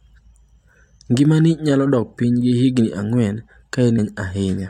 Ngimani nyalo dok piny gi higni ang’wen ka in ahinya kata ka in gi pek mang’eny ahinya